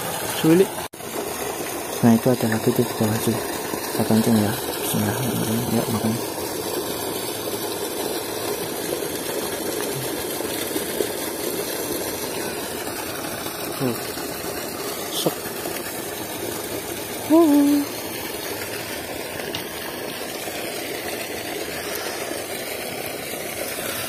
Suli. Nah itu ada lagi di bawah sih. Kita kencing ya. Bismillahirrahmanirrahim. Ya makanya. di